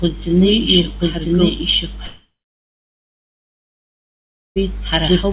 уи иӷәӷәаӡаны ишьақәҳаргылт. уи